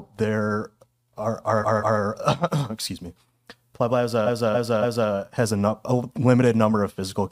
there are, are excuse me, Plaza uh, has a, no, a, limited number of physical